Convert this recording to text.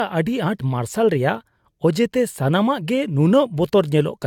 ᱟᱹᱰᱤ ᱟᱸᱴ ᱢᱟᱨᱥᱟᱞ ᱨᱮᱭᱟᱜ ᱚᱡᱮᱛᱮ ᱥᱟᱱᱟᱢᱟᱜ ᱜᱮ ᱱᱩᱱᱟᱹᱜ ᱵᱚᱛᱚᱨ ᱧᱮᱞᱚᱜ